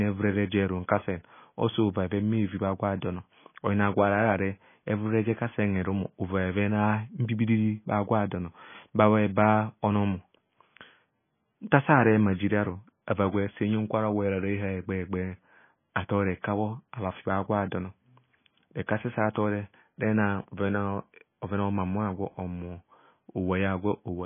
evurere ja erum kaseu, osa ova bheven bheevi bha agwo a don. Oyina gwa agwo arara reb evurere je kasen, herum ova bheven a ebibiri bha agwo a don ọ ba bhe baa bha. onom ọ nta asa areb huma ajie aru, ava gwe ase huyana kwa rowoi ara rehạạ egbee oho- egbee, athor reka bho ava afi bha ga dọn ọ, reka s sa athor re benang bhoven a omuamu, omu, owai agwo owai,